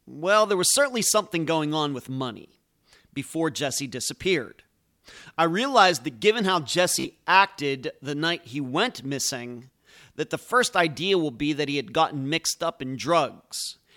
Well, there was certainly something going on with money before Jesse disappeared. I realized that given how Jesse acted the night he went missing, that the first idea will be that he had gotten mixed up in drugs